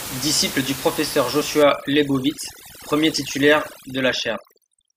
Disciple du Professeur Joshua Leibowitz, premier titulaire de la Chaire.